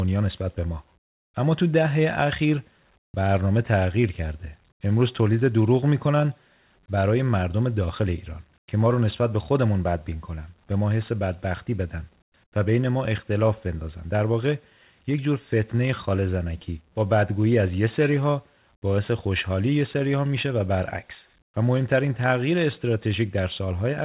دنیا نسبت به ما اما تو دهه اخیر برنامه تغییر کرده امروز تولید دروغ میکنن برای مردم داخل ایران که ما رو نسبت به خودمون بدبین کنن به ما حس بدبختی بدن و بین ما اختلاف بندازن در واقع یک جور فتنه خال زنکی با بدگویی از یه سری ها باعث خوشحالی یه سری ها میشه و برعکس مهمترین تغییر استراتژیک در سالهای